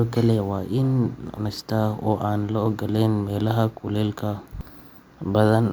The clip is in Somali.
kale waa in uu nastaa oo aan la geyn meelaha kulaylka badan